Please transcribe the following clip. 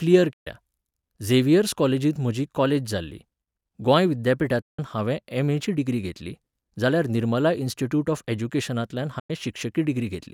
Clear केल्या. Xavier's कॉलेजींत म्हजी कॉलेज जाल्ली, गोंय विद्यापिठांतल्यान हांवे एम.ए.ची डिग्री घेतली, जाल्यार निर्मला इंस्टिट्यूट ऑफ ऍड्युकेशनांतल्यान हांवे शिक्षकी डिग्री घेतली.